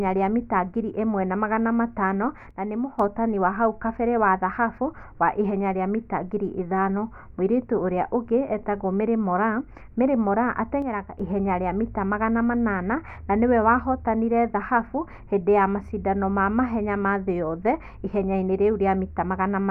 rĩa mita ngiri ĩmwe na magana matano na mũhotani wa hau kabere wa thahabu wa ihenya rĩa mita ngiri ithano. Mũirĩtu ũrĩa ũngĩ etagwo Mary Moraa. Mary Moraa ateng'eraga ihenya rĩa mita magana manana na nĩwe wahotanire thahabu hĩndĩ ya macindano ma mahenya thĩ yothe ihenya-inĩ rĩu rĩa mita magana